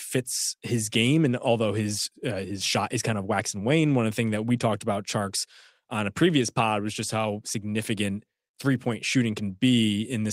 fits his game. And although his uh, his shot is kind of wax and wane, one of the things that we talked about Tjarks on a previous pod was just how significant three point shooting can be in this